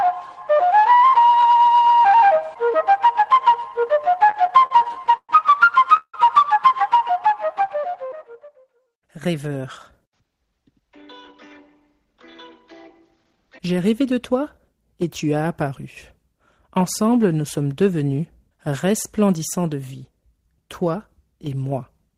Rêveur. J'ai rêvé de toi et tu as apparu. Ensemble, nous sommes devenus resplendissants de vie, toi et moi.